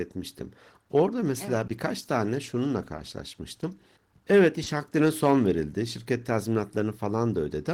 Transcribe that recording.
bahsetmiştim. Orada mesela evet. birkaç tane şununla karşılaşmıştım. Evet iş haklarının son verildi. Şirket tazminatlarını falan da ödedi